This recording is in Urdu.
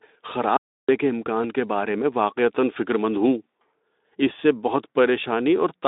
خراب ہونے کے امکان کے بارے میں واقعتاََ فکر مند ہوں۔ اس سے بہت پریشانی اور